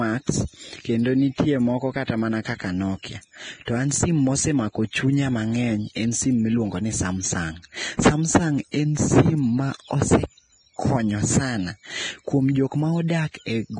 max, kendo nitie moko kata mana kaka Nokia. To an sim mosemako chunya mangeny en sim miluongoni Samsung, Samsung e sim mosekonyo sana kuom jok modak e